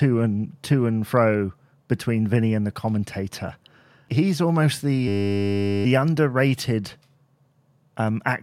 to and to and fro between Vinny and the commentator. He's almost the the underrated um,